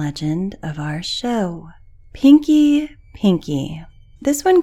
legend of our show Pinky Pinky. This one